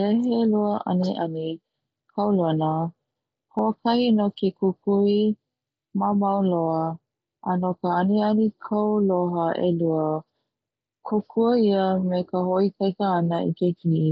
he 'elua aniani kaulona, ho'okahi no ke kukui mamau loa, a no ka aniani kauloha 'elua kokua ia me ka ho'oikaika ana i ke ki'i